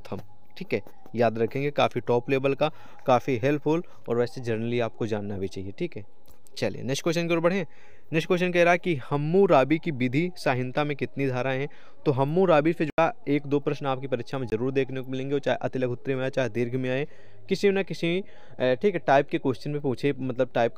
ठीक है याद रखेंगे काफ़ी टॉप लेवल का काफ़ी हेल्पफुल और वैसे जनरली आपको जानना भी चाहिए ठीक है चलिए नेक्स्ट क्वेश्चन की ओर बढ़ें नेक्स्ट क्वेश्चन कह रहा है कि हम्मू राबी की विधि संहिता में कितनी धाराएं हैं तो हम्मू राबी से जुड़ा एक दो प्रश्न आपकी परीक्षा में जरूर देखने को मिलेंगे चाहे अतिलघुत्री में आए चाहे दीर्घ में आए किसी न किसी ठीक है टाइप के क्वेश्चन में पूछे मतलब टाइप